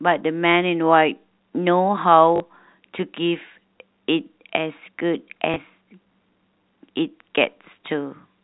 but the Men in White know how to give it as good as it gets too